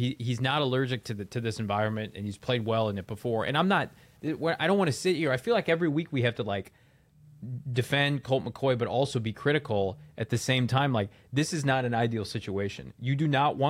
he he's not allergic to the to this environment, and he's played well in it before. And I'm not. I don't want to sit here. I feel like every week we have to like defend Colt McCoy, but also be critical at the same time. Like this is not an ideal situation. You do not want